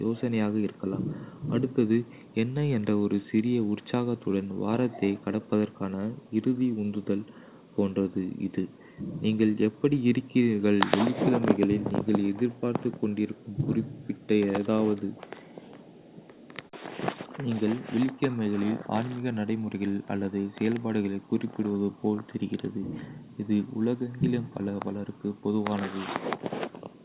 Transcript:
இது வளமான மற்றும் பன்முக கலாச்சார பாரம்பரியத்திற்கு பங்களிக்கிறது.